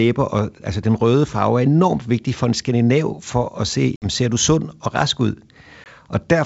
læber, og, altså den røde farve er enormt vigtig for en skandinav for at se, ser du sund og rask ud? Og